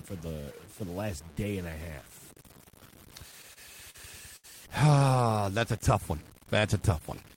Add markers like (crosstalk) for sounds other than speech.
for the for the last day and a half. (sighs) That's a tough one. That's a tough one.